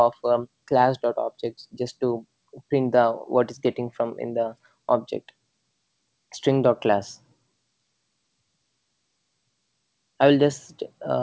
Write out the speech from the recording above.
of um, class dot objects just to print the what is getting from in the object string dot class I will just uh,